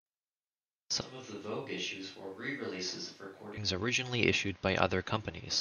Some of the Vogue issues were re-releases of recordings originally issued by other companies.